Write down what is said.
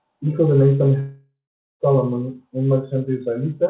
Hijo de Nathan-Herschel Salomon, un marchante israelita,